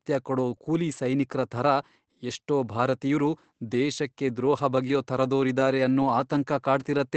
ಕೊಡೋ ಕೂಲಿ ಸೈನಿಕ್ರ ಥರ ಎಷ್ಟೋ ಭಾರತೀಯ್ರು ದೇಶಕ್ಕೇ ದ್ರೋಹ ಬಗೆಯೋ ಥರದೋರಿದಾರೆ ಅನ್ನೋ ಆತಂಕ ಕಾಡ್ತಿರತ್ತೆ